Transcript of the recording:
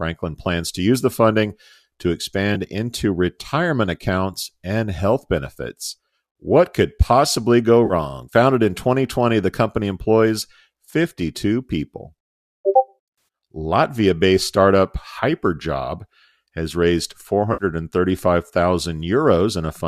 Franklin plans to use the funding to expand into retirement accounts and health benefits. What could possibly go wrong? Founded in 2020, the company employs 52 people. Latvia based startup Hyperjob has raised 435,000 euros in a